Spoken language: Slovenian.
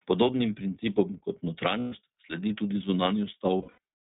Podobnim principom kot notranjost, sledi tudi zunanjost stavbe.